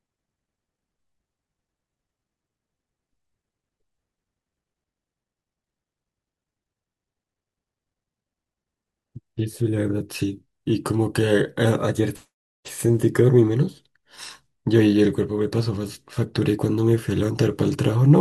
Y sí, la verdad sí. Y como que a- ayer sentí que dormí menos. Yo y el cuerpo me pasó fas- factura y cuando me fui a levantar para el trabajo,